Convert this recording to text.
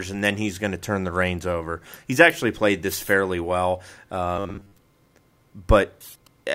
and then he's going to turn the reins over. He's actually played this fairly well, um, but